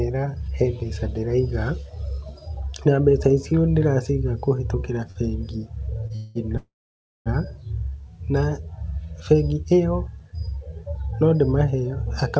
he mbeca ndĩraiga na mbeca icio ndĩraciga kũhĩtũkira bengi ĩ na, na bengi iyo no ndĩmahe